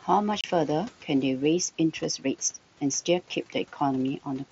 how much further can they raise interest rates and still keep the economy on a